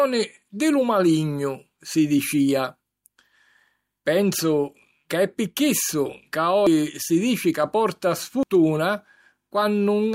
di lu malignu, si dicìa. Pensu ca è pi chissu ca oji si dici ca porta sfurtuna quannu un